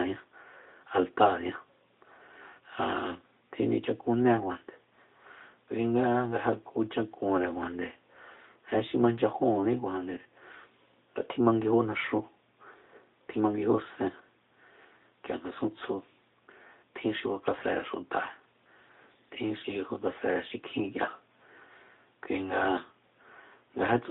altáañá ja tjinichakunné kuajande kuinga nga kuchakunre kuajande ja xi manchyajúní kuajande nga tjimanguiju naxú tjimanguiju sen k'ia ngasuntsju tjin xi fakasere xuta'e tjin xi fakase xikjin k'ia kuinga nga ja